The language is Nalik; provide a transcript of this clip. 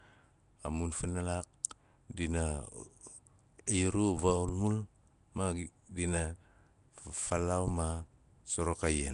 a mu funalik dina iru varaxulnulmul ma dina falaau ma suruk a ian,